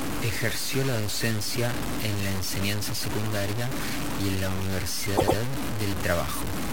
Ejerció la docencia en la Enseñanza Secundaria y en la Universidad del Trabajo.